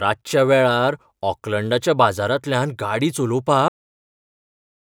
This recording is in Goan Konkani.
रातच्या वेळार ओकलॅंडाच्या बाजारांतल्यान गाडी चलोवपाक दिसता.